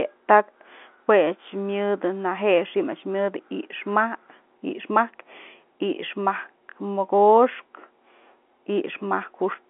yët taktë jue a'ax myëdë naje'e, xi'im a'ax myëdë i'ixë majkë, i'ixë majkë mokoxkë, i'ixë majkë